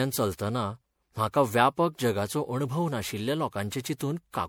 चलतना म्हाका व्यापक जगाचो अणभव नाशिल्ल्या लोकांचें चिंतून